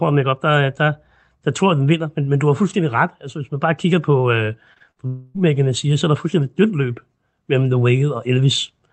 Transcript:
hård makeup, der, der, der tror jeg, den vinder. Men, men du har fuldstændig ret. Altså, hvis man bare kigger på, øh, på bookmakerne siger, så er der fuldstændig et dødt løb mellem The Whale og Elvis.